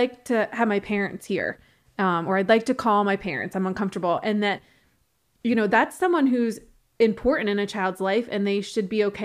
like to have my parents here, um, or I'd like to call my parents. I'm uncomfortable. And that, you know, that's someone who's important in a child's life and they should be okay